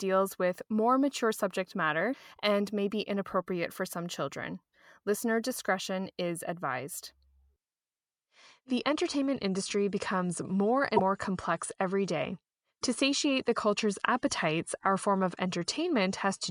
deals with more mature subject matter and may be inappropriate for some children. Listener discretion is advised. The entertainment industry becomes more and more complex every day, to satiate the culture's appetites, our form of entertainment has to